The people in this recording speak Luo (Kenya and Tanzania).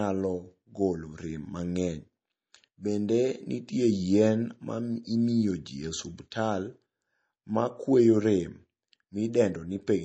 golo rem mang'eny. Bende nitie yien ma imiyo jii e osubtal makweyo rem midendoni